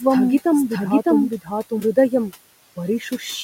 स्थगितं विधातुं हृदयं परिशुष्यति।